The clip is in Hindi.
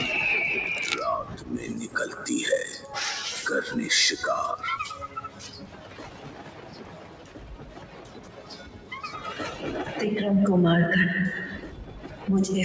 रात में निकलती है शिकार विक्रम को मारकर मुझे